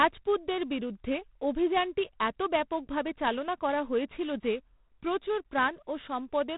রাজপুতদের বিরুদ্ধে অভিযানটি এত ব্যাপকভাবে চালনা করা হয়েছিল যে প্রচুর প্রাণ ও সম্পদের